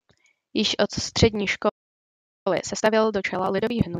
Již od střední školy se stavěl do čela lidových